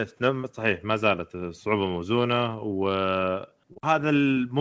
آه. صحيح ما زالت الصعوبه موزونه وهذا الممتع